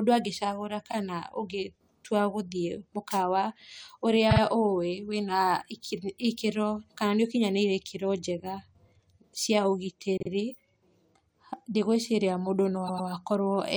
agĩcagũra kana ũgĩtua gũthiĩ mũkawa ũrĩa ũĩ wĩna ikĩro, kana nĩ ũkinyanĩirie ikĩro njega cia ũgitĩri, ndigwĩciria mũndũ no akorwo